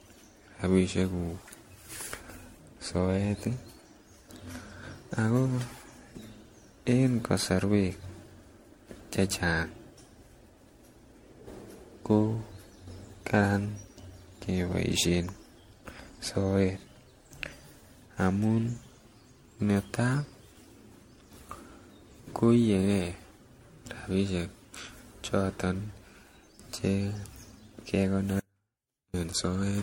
rabishek ngung soet ii ako en kosorwek chechang ko Karan keboishen soet amun netaa ko iyegee rabishek choton che kegonor en soet